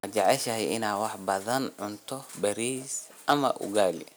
Ma jeceshahay inaad wax badan cunto bariis ama ugali?